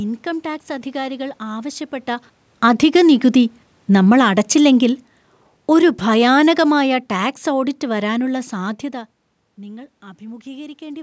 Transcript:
income tax അധികാരികൾ ആവശ്യപ്പെട്ട അധിക നികുതി നമ്മൾ അടച്ചില്ലെങ്കിൽ, ഒരു ഭയാനകമായ ടാക്സ് ഓഡിറ്റ് വരാനുള്ള സാധ്യത നിങ്ങൾ അഭിമുഖീകരിക്കേണ്ടി